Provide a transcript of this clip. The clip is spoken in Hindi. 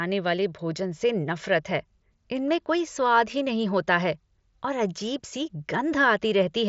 जाने वाले भोजन से नफरत है। इनमें कोई स्वाद ही नहीे होता है और अजीब सी गंध आती रहती